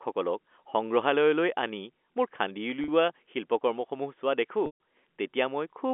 পৰ্য্যটকসকলক সংগ্ৰহালয়লৈ আহি মোৰ খান্দি উলিওৱা শিল্পকৰ্মসমূহ চোৱা দেখোঁ তেতিয়া মই খুব